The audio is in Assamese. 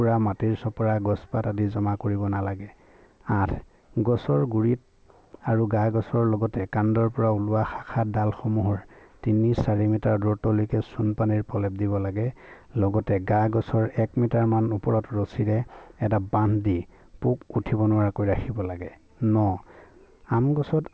টুকুৰা মাটিৰ চপৰা গছপাত আদি জমা কৰিব নালাগে আঠ গছৰ গুৰিত আৰু গা গছৰ লগতে কাণ্ডৰ পৰা ওলোৱা শাখাৰ ডালসমূহৰ তিনি চাৰি মিটাৰ দূৰত্বলৈকে পানীৰ প্ৰলেপ দিব লাগে লগতে গা গছৰ এক মিটাৰমান ওপৰত ৰছীৰে এটা বান্ধ দি পোক উঠিব নোৱাৰাকৈ ৰাখিব লাগে ন আম গছত